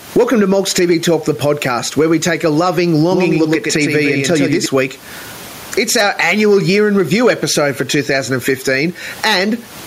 Welcome to Mox TV Talk, the podcast, where we take a loving, longing look at TV and tell you this week it's our annual year in review episode for 2015. And